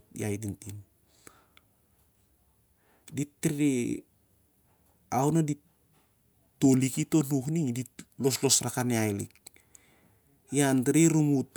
iahi tintin. Dit re woki to nuh ning, ian tari rumut